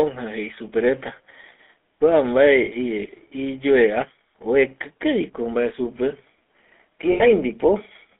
jei supe reta, kua mbae iyoea oeki kaviko mbae supe, kirai ndipo